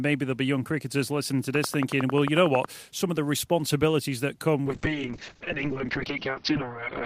maybe there'll be young cricketers listening to this thinking, well, you know what, some of the responsibilities that come with being an England cricket captain or a,